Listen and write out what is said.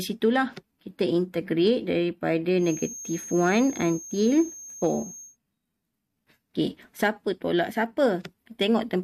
situ lah kita integrate daripada negative 1 until 4. Okay, siapa tolak siapa? Tengok